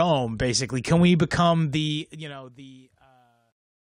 Rome? Basically, can we become the you know the uh